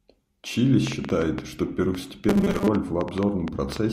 Чили считает, что первостепенная роль в обзорном процессе